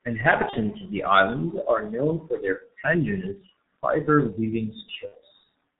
Inhabitants of the islands are known for their pandanus fiber weaving skills.